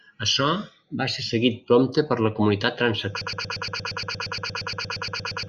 Açò va ser seguit prompte per la comunitat transsexual,